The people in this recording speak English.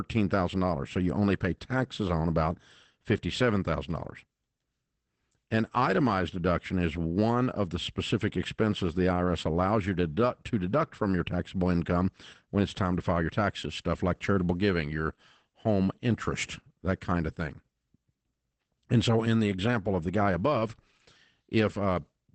thirteen thousand dollars, so you only pay taxes on about fifty-seven thousand dollars. An itemized deduction is one of the specific expenses the IRS allows you to deduct, to deduct from your taxable income when it's time to file your taxes. Stuff like charitable giving, your home interest, that kind of thing. And so, in the example of the guy above, if uh,